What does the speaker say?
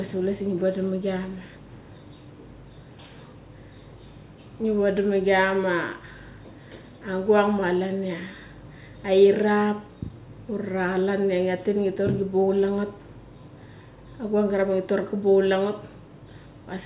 asik kule di ngi wondam pa gia guang irong klan kama airap, ura ngia tet di ngi tor gi baul na ngat. Aguang krang ma ngi tor gi baul na ngat